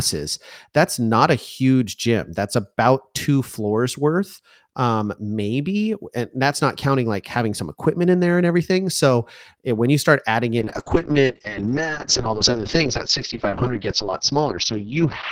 masses. That's not a huge gym. That's about two floors worth, um, maybe. And that's not counting like having some equipment in there and everything. So it, eh, when you start adding in equipment and mats and all those other things, that 6,500 gets a lot smaller. So you